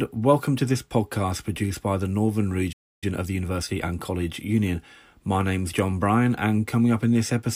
welcome to this podcast produced by the Northern Region of the University and College Union. My name's John Bryan, and coming up in this